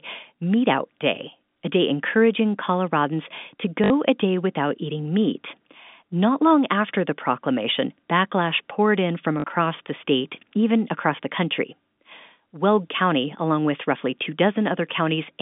Meat Out Day, a day encouraging Coloradans to go a day without eating meat. Not long after the proclamation, backlash poured in from across the state, even across the country. Weld County, along with roughly two dozen other counties